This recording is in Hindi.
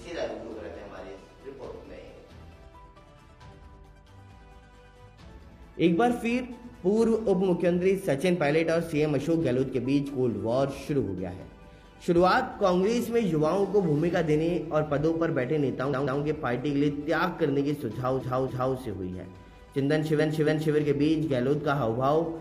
सीधा रूबरू एक बार फिर पूर्व उप मुख्यमंत्री सचिन पायलट और सीएम अशोक गहलोत के बीच कोल्ड वॉर शुरू हो गया है शुरुआत कांग्रेस में युवाओं को भूमिका देने और पदों पर बैठे नेताओं के पार्टी के लिए त्याग करने के सुझाव से हुई है चिंतन शिविर के बीच गहलोत का हावभाव